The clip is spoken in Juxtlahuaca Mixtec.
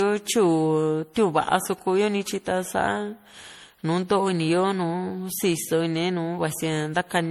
yo tyuu tiun va´a so ko´yo nityi ta´sa nùù ntoó ni yo nùù sisoni nu vasia ntakanine